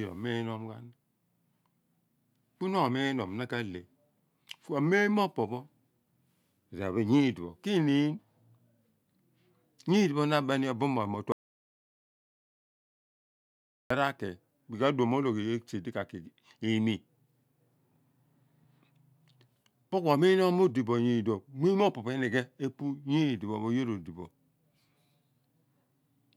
rominom ghan ku na ominom na ka leh a mom mo opo pho ra yii di pho ki niin nyi di pho na abeeni obumoony mo tue no̱r raki odi aduum moo loo looghi esi diodi ka ki imii opo kuo miinom nuo odibo nyi di pho mem mo opopho inighe epu nyi dipho